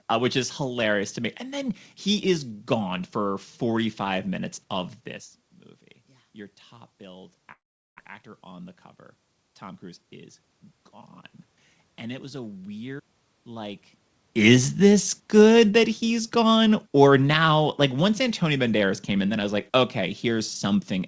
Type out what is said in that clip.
uh, which is hilarious to me. And then he is gone for 45 minutes of this movie. Yeah. Your top billed actor on the cover, Tom Cruise is gone. And it was a weird, like, is this good that he's gone? Or now, like once Antonio Banderas came in, then I was like, okay, here's something